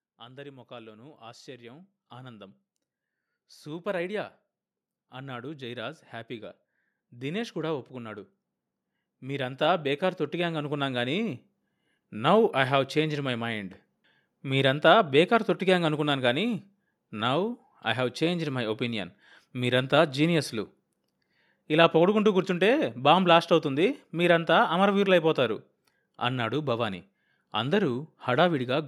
అందరి ముఖాల్లోనూ ఆశ్చర్యం ఆనందం సూపర్ ఐడియా అన్నాడు జైరాజ్ హ్యాపీగా దినేష్ కూడా ఒప్పుకున్నాడు మీరంతా బేకార్ తొట్టిగాంగ్ అనుకున్నాం కానీ now I have changed my mind మీరంతా బేకార్ తొట్టిగాంగ్ అనుకున్నాను కానీ now I have change my opinion మీరంతా జీనియస్లు ఇలా పొగుడుకుంటూ కూర్చుంటే బాంబ్ బ్లాస్ట్ అవుతుంది మీరంతా అమరవీరులైపోతారు అన్నాడు భవానీ అందరూ హడావిడిగా